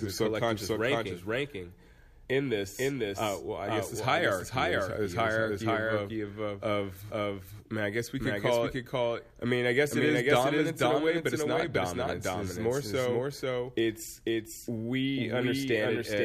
a collective subconscious ranking in this uh, well I guess this hierarchy this this hierarchy of of of I I guess we could call it I mean I guess it is dominance in a way but it's not dominance it's more so it's we understand